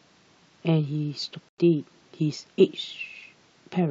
and he is supporting his aged parents